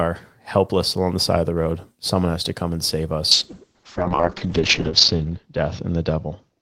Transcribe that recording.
are helpless along the side of the road. Someone has to come and save us from our condition of sin, death, and the devil